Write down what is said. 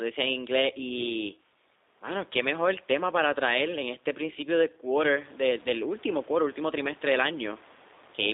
dice en inglés, y bueno, qué mejor tema para traer en este principio de quarter, del último quarter, último trimestre del año, que